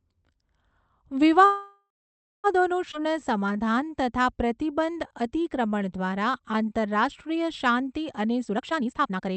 વિવાદોનું સમાધાન તથા પ્રતિબંધ અતિક્રમણ દ્વારા આંતરરાષ્ટ્રીય શાંતિ અને સુરક્ષાની સ્થાપના કરે